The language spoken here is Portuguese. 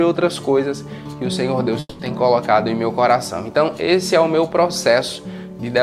outras coisas que o Senhor Deus tem colocado em meu coração. Então, esse é o meu processo de